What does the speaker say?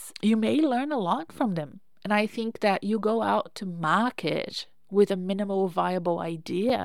you may learn a lot from them. And I think that you go out to market with a minimal viable idea